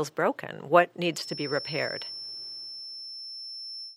broken. What needs to be repaired?